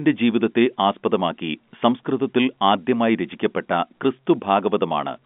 ജീവിതത്തെ ആസ്പദമാക്കി സംസ്കൃതത്തിൽ ആദ്യമായി രചിക്കപ്പെട്ട ക്രിസ്തുഭാഗവതമാണ്